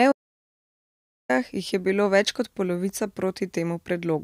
neuradnih informacijah jih je bilo več kot polovica proti temu predlogu.